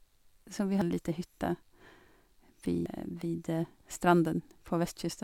Så vi en lita hytte vi ved stranden på vestkysten.